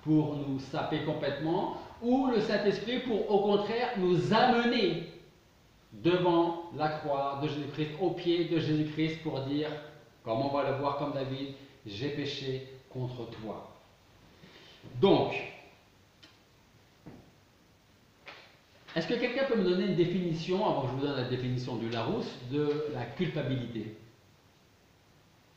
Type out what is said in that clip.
pour nous saper complètement, ou le Saint-Esprit pour au contraire nous amener devant la croix de Jésus-Christ, au pied de Jésus-Christ pour dire, comme on va le voir comme David, j'ai péché contre toi. Donc, Est-ce que quelqu'un peut me donner une définition, avant que je vous donne la définition du Larousse, de la culpabilité